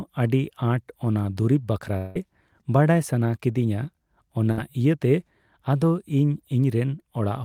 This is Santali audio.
ᱟᱹᱰᱤ ᱟᱴ ᱚᱱᱟ ᱫᱩᱨᱤᱵ ᱵᱟᱠᱷᱨᱟᱛᱮ ᱵᱟᱲᱟᱭ ᱥᱟᱱᱟ ᱠᱤᱫᱤᱧᱟ ᱚᱱᱟ ᱤᱭᱟᱹᱛᱮ ᱟᱫᱚ ᱤᱧ ᱤᱧᱨᱮᱱ ᱚᱲᱟᱜ